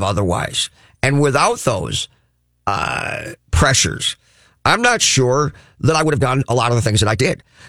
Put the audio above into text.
otherwise. And without those uh, pressures, I'm not sure that I would have done a lot of the things that I did.